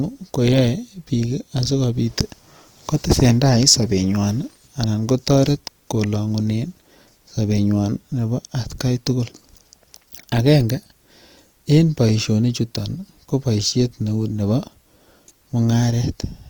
koyae biik asigopit kotesendai en sobenywan anan kotaret kolangunenge sobenyan nebo atkai tugul. Agenge en boisioni chuton ko boisiet neu nebo mungaret.